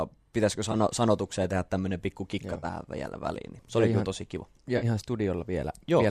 pitäisikö sano, sanotukseen tehdä tämmöinen pikku kikka Joo. tähän vielä väliin. Niin se ja oli ihan, tosi kiva. Ja ihan studiolla vielä, Joo. vielä